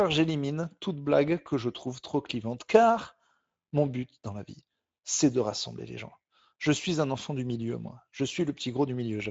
j'élimine toute blague que je trouve trop clivante, car mon but dans la vie, c'est de rassembler les gens. Je suis un enfant du milieu, moi. Je suis le petit gros du milieu. J'avais